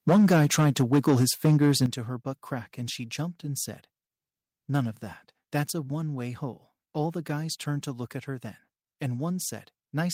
One guy tried to wiggle his fingers into her butt crack and she jumped and said, None of that. That's a one way hole. All the guys turned to look at her then, and one said, Nice